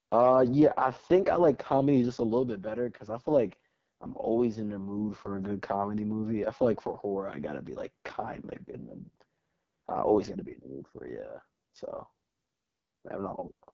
uh, yeah, I think I like comedy just a little bit better because I feel like I'm always in the mood for a good comedy movie. I feel like for horror, I gotta be like kind, like in the, I always gotta be in the mood for it, yeah. So I'm not, al-